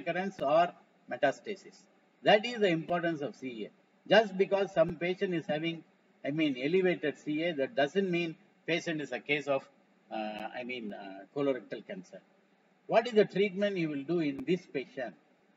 recurrence or metastasis. That is the importance of CEA. Just because some patient is having, I mean, elevated CEA, that doesn't mean patient is a case of, uh, I mean, uh, colorectal cancer. What is the treatment you will do in this patient?